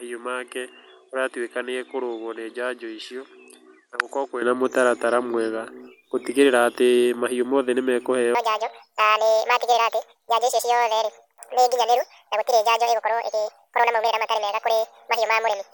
mahiũ make ũratuĩka nĩakũrũgwo nĩ njanjo icio na gũkorwo kwĩna mũtaratara mwega, gũtugĩrĩra atĩ mahiũ mothe nĩmekũheo njanjo na nĩ matigĩrĩra atĩ njanjo icio ciothe rĩ nĩ nginyanĩru, na gũtirĩ njanjo ĩgũkorwo ĩgĩkorwo na maũmĩrĩra matarĩ mega kũrĩ mahiũ ma mũrĩmi.